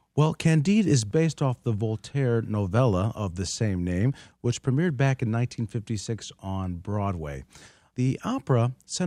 Well, Candide is based off the Voltaire novella of the same name, which premiered back in 1956 on Broadway. The opera centers